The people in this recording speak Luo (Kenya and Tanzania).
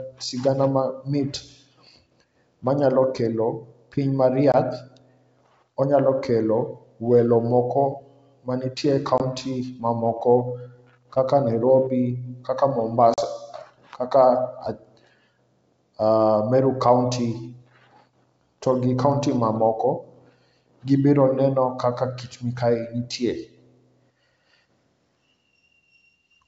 sigana mamit, manyalo kelo piny mar yath, onyalo kelo welo moko manitie e kaonti mamoko kaka Nairobi, kaka Mombasa, kaka Meru kaonti, to gi kaonti mamoko, gibiro neno kaka tik mikayi nitie.